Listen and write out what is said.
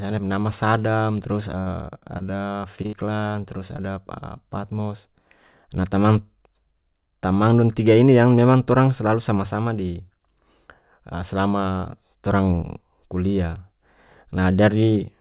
pe nama sadam trus ada fikran trus ada pa- patmos nah tamang- tamang dong tiga ini yang memang torang selalu sama-sama di selama torang kuliah nah dari